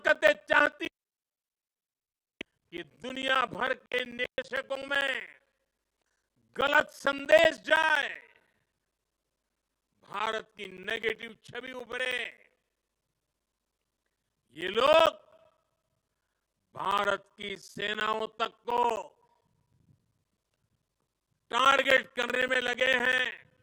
ताकतें चाहती कि दुनिया भर के निवेशकों में गलत संदेश जाए भारत की नेगेटिव छवि उभरे ये लोग भारत की सेनाओं तक को टारगेट करने में लगे हैं